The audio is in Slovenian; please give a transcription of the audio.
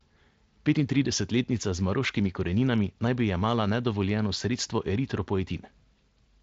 Petintridesetletnica z maroškimi koreninami naj bi jemala nedovoljeno sredstvo eritropoetin.